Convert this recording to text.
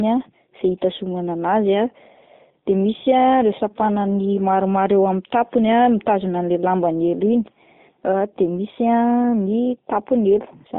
ah izay hitazomana an'azy ah de misy ireo sampanany maromar eo amin'ny tapony ah mitazona an'ilay lamban'elo iny de misy ah ny tapon'elo izany